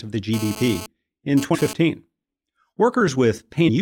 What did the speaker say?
of the GDP, in 2015. Workers with pain